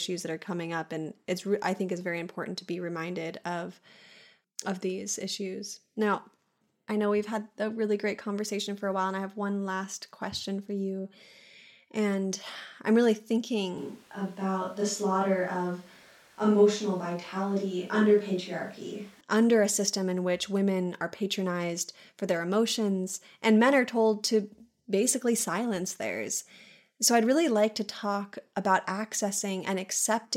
issues that are coming up. And it's, I think, is very important to be reminded of of these issues. Now, I know we've had a really great conversation for a while, and I have one last question for you. And I'm really thinking about the slaughter of emotional vitality under patriarchy, under a system in which women are patronized for their emotions and men are told to basically silence theirs. So I'd really like to talk about accessing and accepting